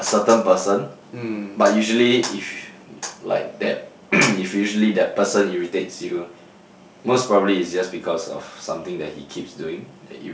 certain person but usually if like that if usually that person irritates you most probably it's just because of something that he keeps doing that